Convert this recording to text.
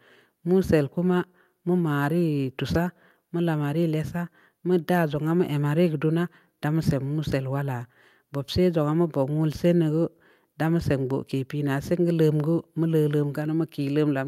mu sal kama ma mari yed tuusa man le maria leesa mu daa nzongue a mari a duuna dum samm nu sal wala bub sii da wu ban wa sa'ay na gue dam sai gae kay pəə na siingue lengue mu la lam kanu mu ku lum ku